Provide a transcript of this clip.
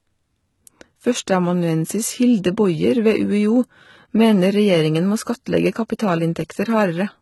Førsteamanuensis Hilde Bojer ved UiO mener regjeringen må skattlegge kapitalinntekter hardere.